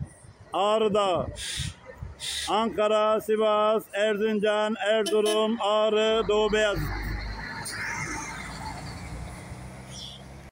Ağrı'da Ankara, Sivas, Erzincan, Erzurum, Ağrı, Doğu Beyazıt.